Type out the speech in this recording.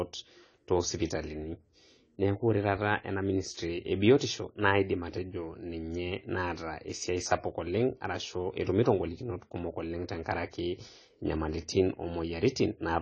toosipitalini, neeku ore taata ena ministri ebiotisho naidim atejo ninye naata esiai sapuk oleng' arashu etumito ngolikinot kumok oleng' tenkarake nyamalitin omoyiaritin